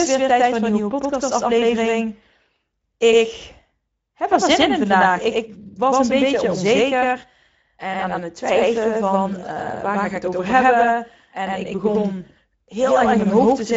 Dus weer tijd voor een nieuwe podcastaflevering. Ik heb er zin in vandaag. Ik was een beetje onzeker en aan het twijfelen van eh, waar ga ik het over hebben. En ik begon heel erg in mijn hoofd te